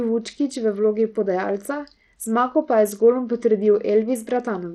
Vučkić v vlogi podajalca, zmago pa je z golom potrdil Elvis Bratanović.